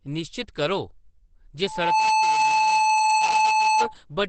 निश्चत करो जे सड़कां चौड़ियां होन तां जे तुस